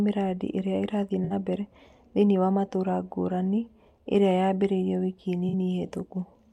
mĩradi ĩrĩa ĩrathie mbere thĩine wa matũũra ngũranĩ ĩrĩa yambĩrĩrio wiki nini hĩtũku